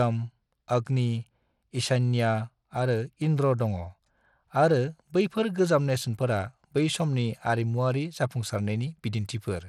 यम, अग्नि, ईशान्या आरो इन्द्र दङ आरो बैफोर गोजाम नेरसोनफोरा बै समनि आरिमुवारि जाफुंसारनायनि बिदिन्थिफोर।